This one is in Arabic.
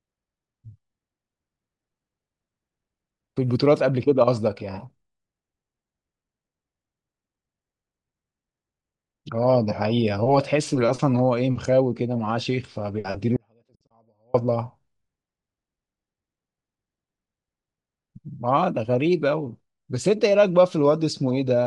في البطولات قبل كده قصدك يعني اه دي حقيقة هو تحس بال- اصلا ان هو ايه مخاوي كده معاه شيخ فبيعدي له والله اه ده غريب اوي بس انت ايه رايك بقى في الواد اسمه ايه ده